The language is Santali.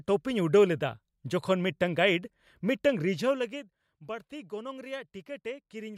ᱴᱚᱯᱤᱧ ᱩᱰᱟᱹᱣ ᱞᱮᱫᱟ ᱡᱚᱠᱷᱚᱱ ᱢᱤᱫᱴᱟᱝ ᱜᱟᱭᱤᱰ ᱢᱤᱫᱴᱟᱝ ᱨᱤᱡᱷᱟᱹᱣ ᱞᱟᱹᱜᱤᱫ ᱵᱟᱹᱲᱛᱤ ᱜᱚᱱᱚᱝ ᱨᱮᱭᱟᱜ ᱴᱤᱠᱤᱴᱮ ᱠᱤᱨᱤᱧ